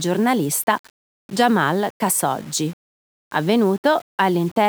giornalista Jamal Khashoggi, avvenuto all'interno